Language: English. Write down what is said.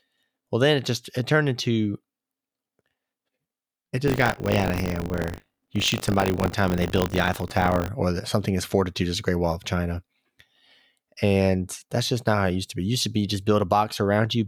Well, then it just it turned into it just got way out of hand where you shoot somebody one time and they build the Eiffel Tower or something as fortitude as the Great Wall of China. And that's just not how it used to be. It used to be just build a box around you,